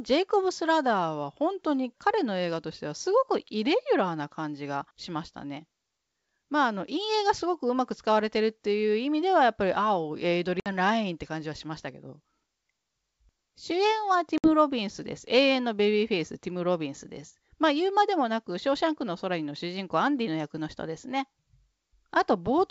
ジェイコブ・スラダーは本当に彼の映画としてはすごくイレギュラーな感じがしましたね。まあ、あの、陰影がすごくうまく使われてるっていう意味では、やっぱり、青、エイドリアン・ラインって感じはしましたけど。主演はティム・ロビンスです。永遠のベビーフェイス、ティム・ロビンスです。まあ言うまでもなく、ショーシャンクの空にの主人公アンディの役の人ですね。あと冒